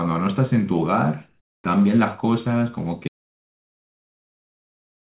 cuando no estás en tu hogar, cambian las cosas, como que